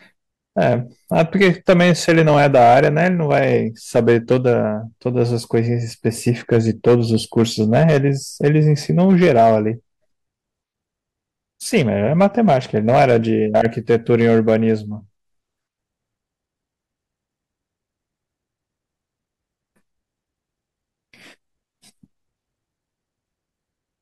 É, ah, porque também se ele não é da área, né? Ele não vai saber toda, todas as coisinhas específicas de todos os cursos, né? Eles, eles ensinam o geral ali. Sim, mas é matemática, ele não era de arquitetura e urbanismo.